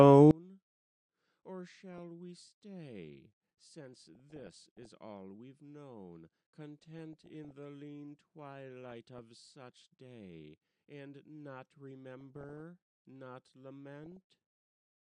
alone? Or shall we stay, since this is all we've known, content in the lean twilight of such day, and not remember, not lament?